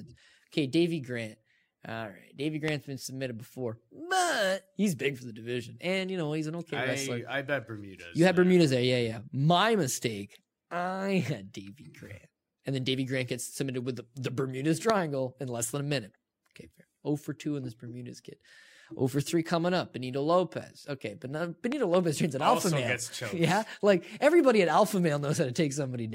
Okay, Davy Grant. All right, Davy Grant's been submitted before, but he's big for the division, and you know he's an okay wrestler. I, I bet Bermudez. You had Bermudez there, yeah, yeah. My mistake. I had Davy Grant. And then Davy Grant gets submitted with the, the Bermuda's Triangle in less than a minute. Okay, fair. 0 for 2 in this Bermudez kid. 0 for 3 coming up. Benito Lopez. Okay, but not, Benito Lopez trains at Alpha also Male. Gets choked. Yeah, like everybody at Alpha Male knows how to take somebody